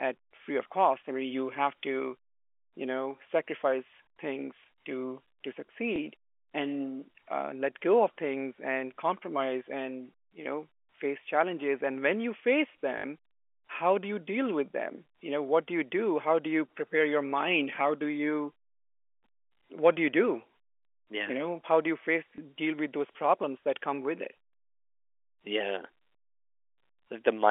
at free of cost. I mean, you have to, you know, sacrifice things to to succeed and uh, let go of things and compromise and you know face challenges and when you face them how do you deal with them you know what do you do how do you prepare your mind how do you what do you do? Yeah. You know, how do you face deal with those problems that come with it? Yeah. Like the